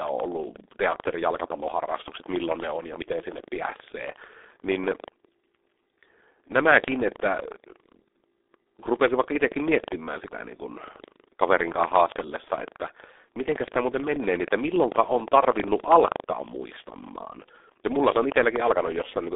on ollut teatteri, jalkapalloharrastukset, milloin ne on ja miten sinne piässee. Niin nämäkin, että rupesin vaikka itsekin miettimään sitä niin kuin kaverin kanssa haastellessa, että mitenkä sitä muuten menee, että milloinka on tarvinnut alkaa muistamaan. Ja mulla se on itselläkin alkanut jossain niin kuin